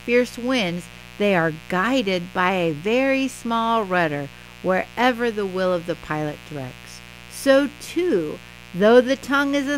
fierce winds, they are guided by a very small rudder wherever the will of the pilot directs. So, too, though the tongue is a